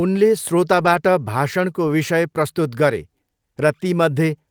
उनले श्रोताबाट भाषणको विषय प्रस्तुत गरे र तीमध्ये